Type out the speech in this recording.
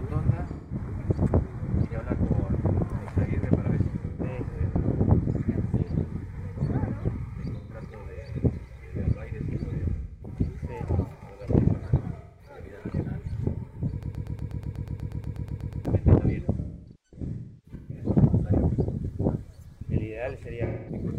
El ideal sería